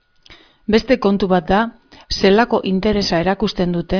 Beste kontu bat da zelako interesa erakusten duten